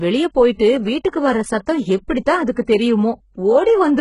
வெளிய போயிட்டு வீட்டுக்கு வர்ற சத்தம் எப்படி தான் அதுக்குத் தெரியுமோ, ஓடி